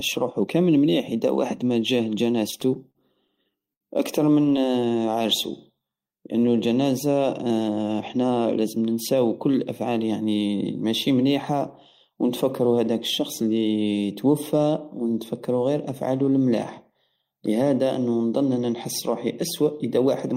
روحو كامل مليح ادا واحد ماجاه لجانازتو اكتر من عرسو لانو الجنازة حنا لازم ننساو كل الافعال الي ماشي مليحة ونتفطرو خداك الشخص تاي توفى ونتفكرو غير افعالو المليحة لهدا انا نحس روحي اسوء ادا واحد